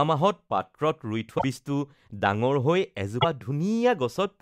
মাহত পাত্ৰত ৰুই থোৱা বীজটো ডাঙৰ হৈ এজোপা ধুনীয়া গছত